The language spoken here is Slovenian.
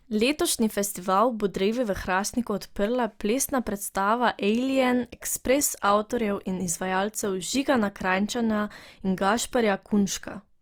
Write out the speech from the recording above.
Letošnji festival bo drevi v Hrastniku odprla plesna predstava Ejlijen ekspres avtorjev in izvajalcev Žigana Krajnčana in Gašperja Kunška.